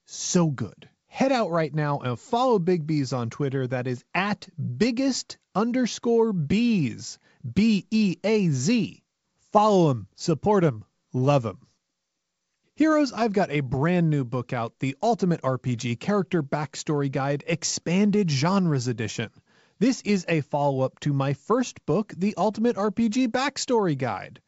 so good. Head out right now and follow Big Beaz on Twitter. That is at biggest underscore beaz, B E A Z. Follow him, support him, love him. Heroes, I've got a brand new book out The Ultimate RPG Character Backstory Guide Expanded Genres Edition. This is a follow up to my first book, The Ultimate RPG Backstory Guide.